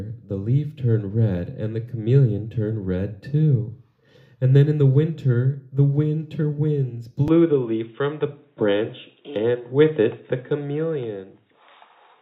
the leaf turned red, and the chameleon turned red too. And then in the winter, the winter winds blew the leaf from the branch, and with it, the chameleon.